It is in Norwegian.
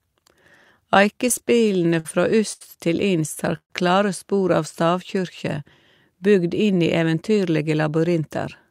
Eikespilene frå ytst til inst har klare spor av stavkyrkje, bygd inn i eventyrlege labyrintar.